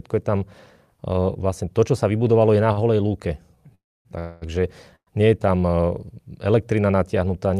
všetko je tam, eh, vlastne to, čo sa vybudovalo, je na holej lúke Takže nie je tam e, elektrina natiahnutá,